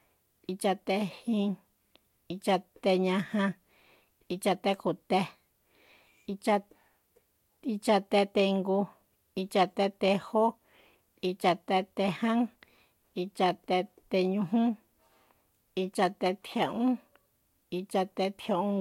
ichatejin ichateña ichatekjote ichatetengu ichatetejó ichatetejan ichateteñujú ichatetjia'ún ichatetjia'úngu